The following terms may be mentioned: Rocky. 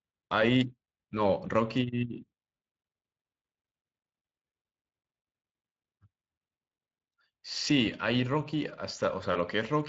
Hay, no, Rocky, sí, hay Rocky hasta, o sea, lo que es Rocky